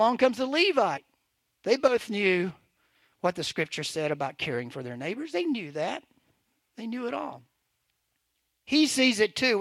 Along comes the Levite. They both knew what the scripture said about caring for their neighbors. They knew that. They knew it all. He sees it too.